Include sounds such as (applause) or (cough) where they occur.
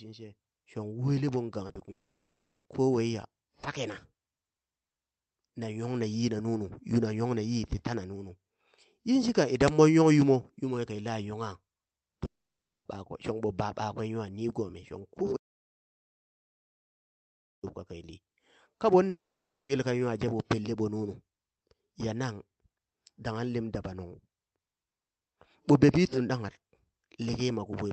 she shong wele ɓoŋ gangdi kowaiya takina! na yongna yiina nunu, yuna yongna yii ti tana nunu, yinshika idan mon yong yumo yumoe ka yila yongha to ɓakw shong ɓo ba ɓakwe nwa nigomi, shong kowaiya shuub kaka yili, kaɓoŋ yel kaŋ nwa jeɓo pelleɓo nunu, ya nang danghan lem daba nuŋ ɓo bebi tun (noise) ɗanghat liki ma kiɓweɓo